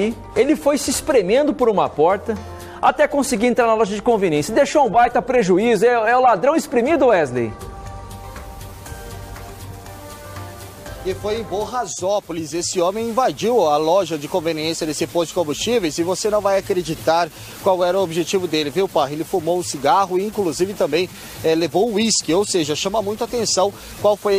ele foi se espremendo por uma porta até conseguir entrar na loja de conveniência. Deixou um baita prejuízo, é, é o ladrão espremido, Wesley. E foi em Borrasópolis. Esse homem invadiu a loja de conveniência desse posto de combustíveis e você não vai acreditar qual era o objetivo dele, viu, Parra? Ele fumou um cigarro e, inclusive, também é, levou uísque, ou seja, chama muito atenção qual foi a